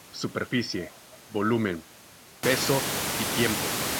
superficie, volumen, peso y tiempo.